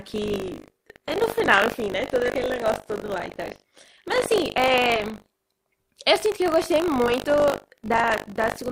aqui. É no final, enfim, né? Todo aquele negócio todo lá e tal. Mas assim, é. Eu sinto que eu gostei muito da, da segunda